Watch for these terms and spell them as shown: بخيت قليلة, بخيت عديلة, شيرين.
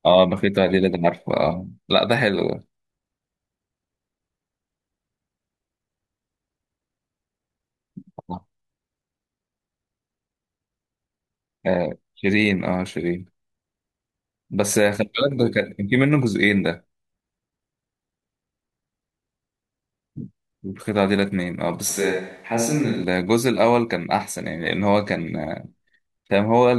اه بخيت قليلة ده عارفه اه لا ده حلو ده آه شيرين اه شيرين بس آه، خلي بالك ده كان كان في منه جزئين ده بخيت عديلة اتنين اه بس آه، حاسس ان الجزء الاول كان احسن يعني لان هو كان آه، فاهم هو